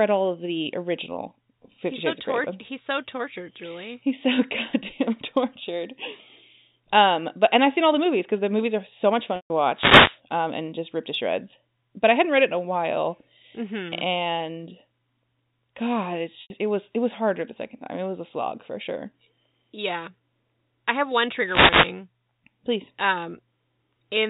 read all of the original Fifty he's so tor- He's so tortured, Julie. He's so goddamn tortured. Um, but and I've seen all the movies because the movies are so much fun watch, um, and just ripped to shreds. But I hadn't read it in a while, mm-hmm. and God, it's just it was it was harder the second time. It was a slog for sure. Yeah, I have one trigger warning. Please. Um, in